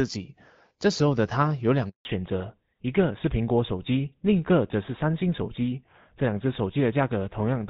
己。这时候的他有两选择，一个是苹果手机，另一个则是三星手机。这两只手机的价格同样